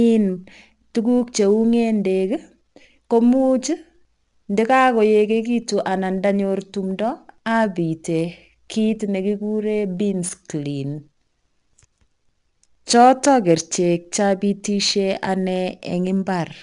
tuguk cheu ng'endek komuch ndakakoegekitu anan ndanyor tumdo apite kiit nekikure beansclean choto kerichek chapitishe ane eng' mbar